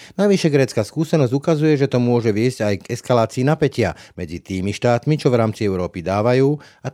Najvyššia grécka skúsenosť ukazuje, že to môže viesť aj k eskalácii napätia medzi tými štátmi, čo v rámci Európy dávajú a